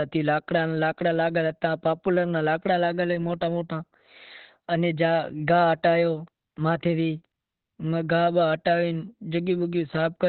ہتیں، گاہ ہٹایو گاہ باہ ہٹائے جھگیوں صاف